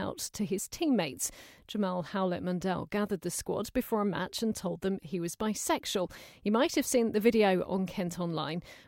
out to his teammates. Jahmal Howlett Mundle gathered the squad before a match and told them he was bisexual. You might have seen the video on Kent Online.